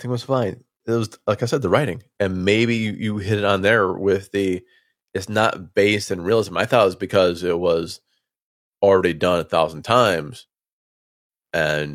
was fine. It was like I said, the writing, and maybe you, you hit it on there with the it's not based in realism. I thought it was because it was already done a thousand times, and